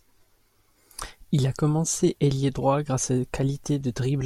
Il a commencé ailier droit grâce à ses qualités de dribble